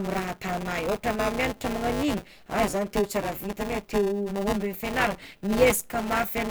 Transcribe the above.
amy raha ataona e ôhatra ana miagnatra magnan'igny ah zah te ho tsara vintana e te ho mahomby amy fiagnarana niezaka mafy